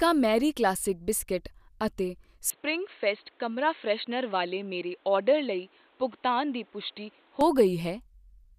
Mary classic biscuit ਅਤੇ spring fest ਕਮਰਾ freshener ਵਾਲੇ ਮੇਰੇ ਆਰਡਰ ਲਈ ਭੁਗਤਾਨ ਦੀ ਪੁਸ਼ਟੀ ਹੋ ਗਈ ਹੈ?